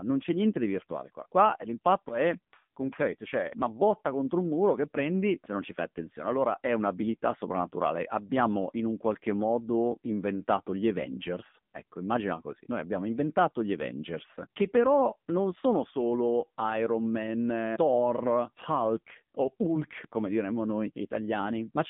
Non c'è niente di virtuale qua. Qua l'impatto è concreto, cioè una botta contro un muro che prendi se non ci fai attenzione. Allora è un'abilità soprannaturale. Abbiamo in un qualche modo inventato gli Avengers. Ecco, immagina così. Noi abbiamo inventato gli Avengers, che però non sono solo Iron Man, Thor, Hulk o Hulk, come diremmo noi italiani, ma c'è